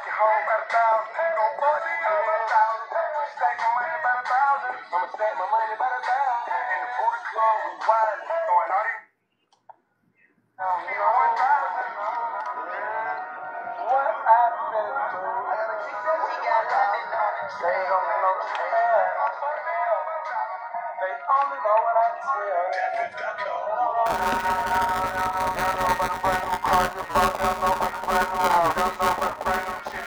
your home by a thousand. Go fuck the home a thousand. Stack my money by a thousand. I'ma stack my money by a thousand. In the booty club, we wild. They don't know They only know what I tell Y'all know about the brand new cars you bought. Y'all know about the brand new house. Y'all know about the brand new shit